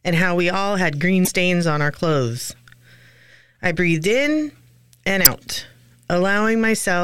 and how we all had green stains on our clothes. I breathed in and out, allowing myself